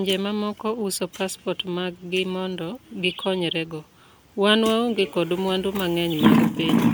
mamoko uso pasport mag gi mondo gikonyre go, wan waonge kod mwandu mang'eny mag piny.